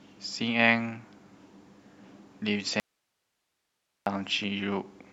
Sim Ann Lee Hsien Tay Chin Yoo